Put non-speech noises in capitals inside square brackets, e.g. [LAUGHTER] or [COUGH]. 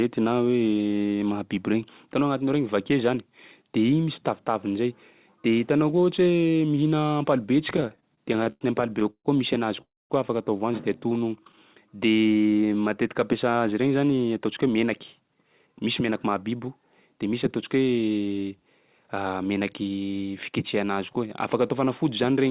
na hoe mahabibo regny, hitanao agnatin'iregny vakia zany de iny misy tavitaviny zay. De hitanao koa ohatsy hoe mihina ampalibe tsika de agnatin'ny ampalibe ao koa misy anazy koa afaka atao voanjo de atono io, de matetika ampiasà azy regny zany ataontsika hoe menaky, misy menaky mahabibo de misy ataontsika hoe [HESITATION] menaky fiketreha anazy koa, afaka atao fanafody zany regny